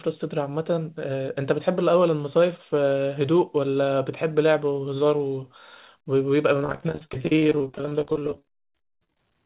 راس سدر عامه آه، انت بتحب الاول المصايف آه، هدوء ولا بتحب لعب وهزار و... و- ويبقى معاك ناس كتير والكلام ده كله